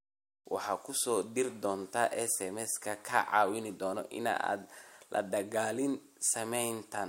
Waxaan kuu soo diri doonaa SMS kaa caawin doona inaad la dagaallanto saameyntan.